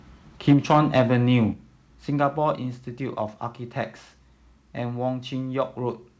Kim Chuan Avenue Singapore Institute of Architects and Wong Chin Yoke Road